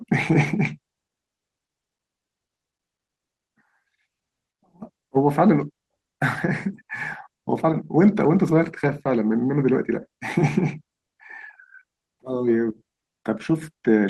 هو فعلا هو فعلا وانت وانت صغير تخاف فعلا انما دلوقتي لا اه يا- طب شفت